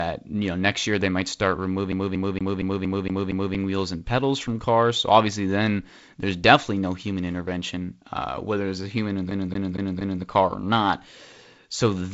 you know next year they might start removing wheels and pedals from cars. So obviously then there's definitely no human intervention, uh, whether there's a human in the car or not. So the,